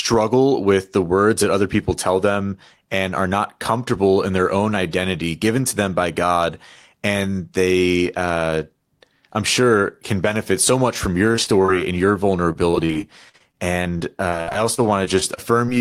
struggle with the words that other people tell them and are not comfortable in their own identity given to them by God, and they, uh, I'm sure, can benefit so much from your story and your vulnerability. And uh, I also want to just affirm